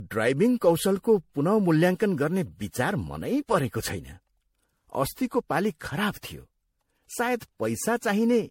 Driving कौशलको पुनः मूल्याङ्कन गर्ने विचार मनै परेको छैन। अस्तिको पालि खराब थियो। सायद पैसा चाहिने